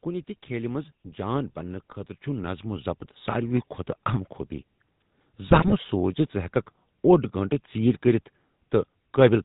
کنہ تہ کھیلہ منز جان بننہٕ خٲطرٕ چھ نظم و ضبط ساروی کھوتہٕ اہم خوبی۔ زانٛہہ مہ سوچ زِ ژٕ ہیککھ اوٚڈ گٲنٹہٕ ژیر کرِتھ تہِ قابل